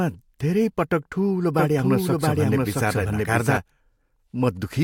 धेरै पटक ठुलो बाढी आउन सक्छ भन्ने विचारलाई नकार्दा म दुःखी